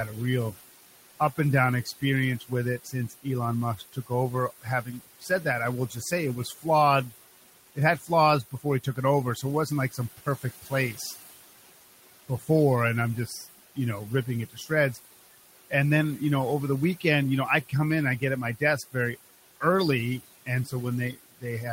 a real up and down experience with it since Elon Musk took over. Having said that, I will just say it was flawed. It had flaws before he took it over, so it wasn't like some perfect place before, and I'm just, you know, ripping it to shreds. And then, you know, over the weekend, you know, I come in, I get at my desk very early, and so when they they had the